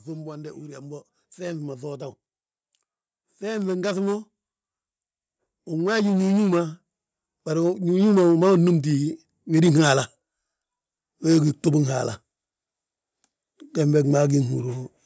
ŧumbonde, uhúri yaa mbo ŧenŧi ma ŧootaw. Ŧenŧi ngaŧ mo, win waaji ñuñuw ma, bari ñuñuw ma wi maa wi nnúmti wédin haala, wee gí gtubin haala, gembe gmaagi nhúru